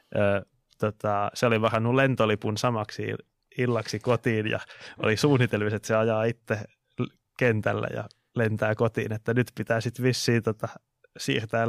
ö, tota, se oli vähän lentolipun samaksi illaksi kotiin ja oli suunnitelmissa, että se ajaa itse kentällä ja lentää kotiin, että nyt pitää sitten vissiin tota, siirtää